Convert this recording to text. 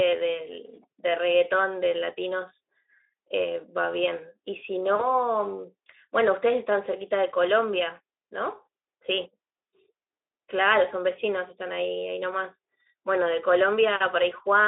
de, del- de reggaetón, de latinos, eh, va bien. Y si no, bueno, ustedes están cerquita de Colombia, ¿no? Sí, claro, son vecinos, están ahí, ahí nomás. Bueno, de Colombia por ahí